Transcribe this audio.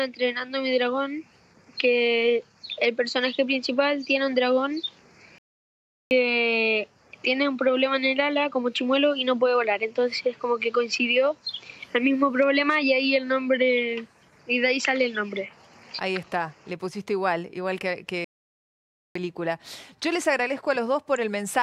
Entrenando mi dragón, que el personaje principal tiene un dragón que tiene un problema en el ala como chimuelo y no puede volar. Entonces es como que coincidió el mismo problema y ahí el nombre, y de ahí sale el nombre. Ahí está, le pusiste igual, igual que, que película. Yo les agradezco a los dos por el